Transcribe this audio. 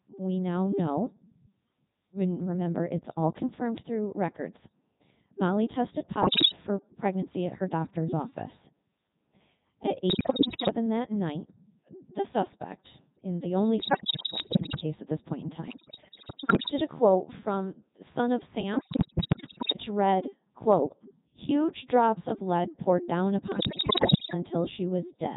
we now know, and remember, it's all confirmed through records. Molly tested positive for pregnancy at her doctor's office. At 8:47 that night, the suspect, in the only suspect left in this case at this point in time, posted a quote from Son of Sam, which read, quote, Huge drops of lead poured down upon her head until she was dead,